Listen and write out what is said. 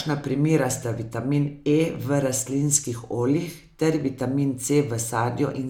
primera sta vitamin E v rastlinskih oljih ter vitamin C v sadju in